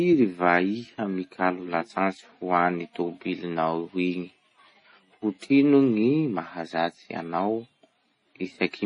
va iha mikalo latsantsy hoan'ny tobilinao igny? Hotrino gny mahazatsy anao isaky